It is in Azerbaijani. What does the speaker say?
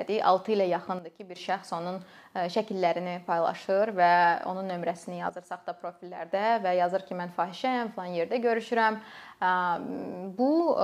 elədik. 6 ilə yaxındır ki, bir şəxs onun ə, şəkillərini paylaşır və onun nömrəsini yazır saxta profillərdə və yazır ki, mən fahişəyəm, falan yerdə görüşürəm. Ə, bu ə,